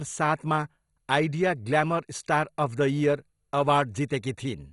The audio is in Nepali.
सातमा Idea glamour star of the year award जितेकी थिइन्।